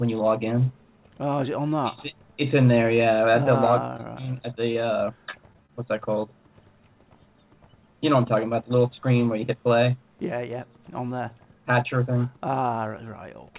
when you log in. Oh, is it on that? It's, it's in there, yeah. At the ah, log screen, right. at the, uh, what's that called? You know what I'm talking about, the little screen where you hit play. Yeah, yeah, on there. Hatcher thing. Ah, right, okay.